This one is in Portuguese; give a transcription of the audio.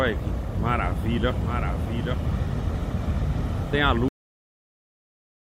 olha que maravilha. Tem a luz